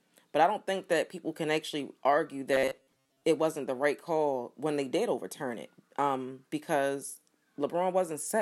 But I don't think that people can actually argue that it wasn't the right call when they did overturn it um, because LeBron wasn't set.